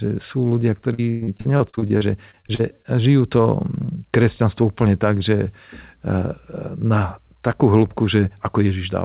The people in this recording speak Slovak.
že sú ľudia, ktorí ťa neodsúdia, že, že žijú to kresťanstvo úplne tak, že na takú hĺbku, že ako Ježiš